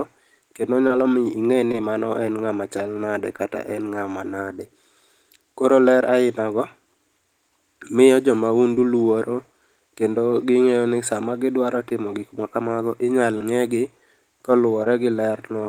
kendo nyalo miyo inge ni mano en ng'ama chal nade kata en ng'ama nade. Koro ler aina go miyo jomaundu luoro kendo gingiyo ni sama gidwaro timol gik makamago inyal ng'egi kaluore gi ler no